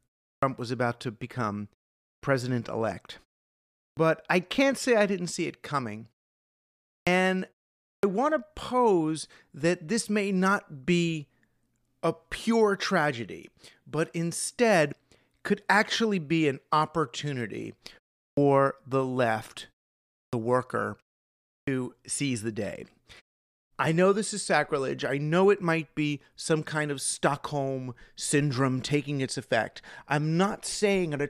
Trump was about to become the president elect. But I can't say I didn't see it coming. And want to pose that this may not be a pure tragedy, but instead could actually be an opportunity for the left, for the worker, to seize the day. I know this is sacrilege. I know it might be some kind of Stockholm syndrome taking its effect. I'm not saying that a